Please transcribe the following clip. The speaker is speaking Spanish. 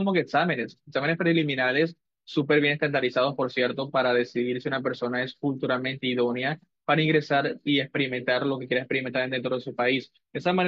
como que exámenes, exámenes preliminares, súper bien estandarizados, por cierto, para decidir si una persona es culturalmente idónea para ingresar y experimentar lo que quiera experimentar dentro de su país. De esa manera